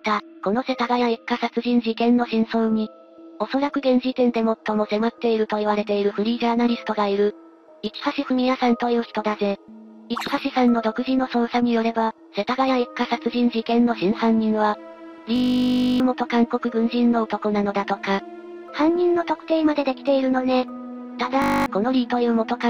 た、この世田谷一家殺人事件の真相に、おそらく現時点で最も迫っていると言われているフリージャーナリストがいる。市橋文也さんという人だぜ。市橋さんの独自の捜査によれば、世田谷一家殺人事件の真犯人は、リう元韓国軍人の男なのだとか。犯人の特定までできているのね。ただ、このリーという元韓